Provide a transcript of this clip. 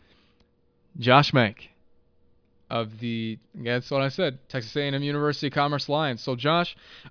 Josh Mank of the that's what I said Texas A&M University Commerce Lions. So Josh,